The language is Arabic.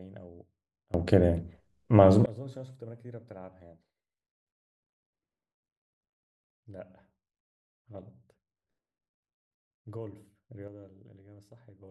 او او كده يعني ما أظن- اظنش انا شفت بنات كتيره بتلعبها يعني لا غلط جولف الرياضه ال- الاجابه الصح هي